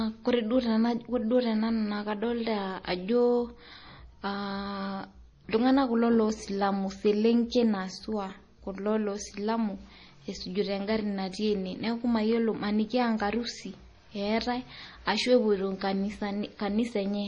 kore duo te nanu naa kadolita ajo aa iltung'anak kulo lo silamu, selenken haswa kulo loo silamu esujita eng'ari natii ene. Neeku mayiolo maniki a nkarusi eetai ashu a epoito nkanisani kanisa enye